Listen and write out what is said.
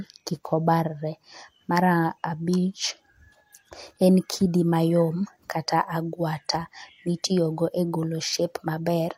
kik obarre. Mar abich en kidi mayom kata agwata mitiyogo egolo shape maber